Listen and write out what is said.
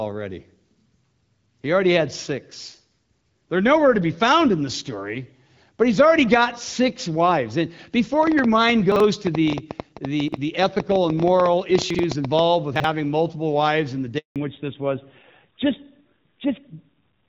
already. He already had six. They're nowhere to be found in the story, but he's already got six wives. And before your mind goes to the, the, the ethical and moral issues involved with having multiple wives in the day which this was, just, just